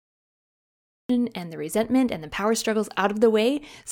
to and the resentment and the power struggles out of the way so